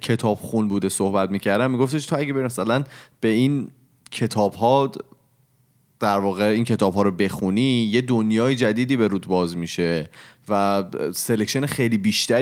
کتاب خون بوده صحبت میکردم میگفتش تو اگه بری مثلا به این کتاب ها در واقع این کتاب ها رو بخونی یه دنیای جدیدی به رود باز میشه و سلکشن خیلی بیشتری